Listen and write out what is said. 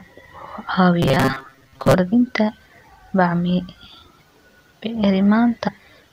wuxuu caawiyaa kordhinta bacriminta